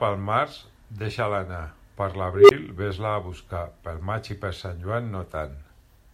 pel març, deixa-la anar; per l'abril, vés-la a buscar; pel maig i per Sant Joan, no tant.